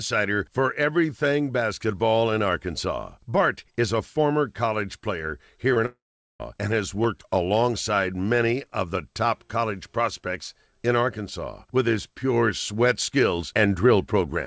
Insider for everything basketball in Arkansas. Bart is a former college player here in and has worked alongside many of the top college prospects in Arkansas with his pure sweat skills and drill program.